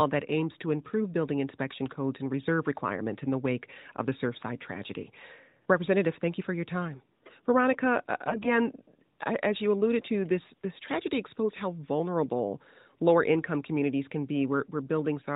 that aims to improve building inspection codes and reserve requirements in the wake of the Surfside tragedy. Representative, thank you for your time. Veronica, again, as you alluded to, this, this tragedy exposed how vulnerable lower income communities can be where, where buildings